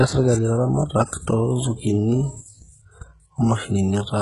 serikali ilaramatak too iruzukuni o mashinini etaata